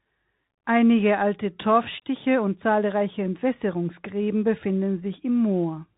Einige alte Torfstiche und zahlreiche Entwässerungsgräben befinden sich im Moor.